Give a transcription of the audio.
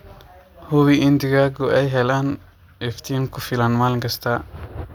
Hubi in digaagu ay helaan iftiin ku filan maalin kasta.